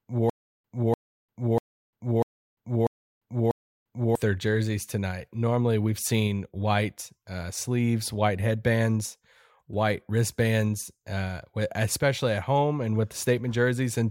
their jerseys tonight. Normally, we've seen white uh, sleeves, white headbands, white wristbands, uh, especially at home and with the statement jerseys. And